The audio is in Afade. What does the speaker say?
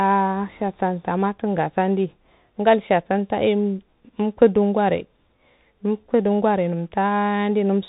ttah shatamatuh ngasadun ngalshattan taigm umhun dungware wuhundungware nwu tta mdunisun